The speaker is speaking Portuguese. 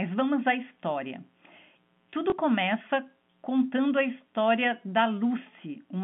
mas vamos à história. Tudo começa contando a história da Lucy, uma